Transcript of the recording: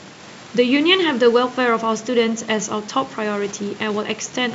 the Union have the welfare of our students as our top priority and will extend